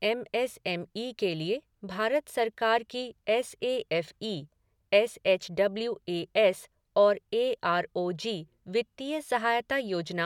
M S M E के लिए भारत सरकार की S A F E, S H W A S और ए आर ओ जी वित्तीय सहायता योजनाओं